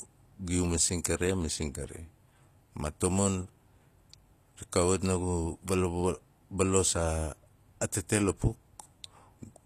giu masing kare, masing kare. Ma tamon kawat naagu valos aa tete lapuk